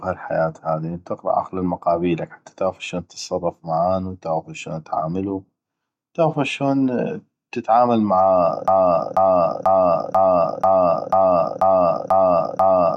بهالحياه هاذي من تقرا عقل المقابيلك حته تعغف اشون تتصرف معانو اشون تعاملو تعغف اشون تتعامل مع